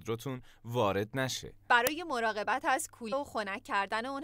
خودروتون وارد نشه. برای مراقبت از کولر و خنک کردن اون